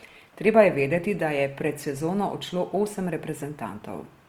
Treba je vedeti, da je pred sezono odšlo osem reprezentantov.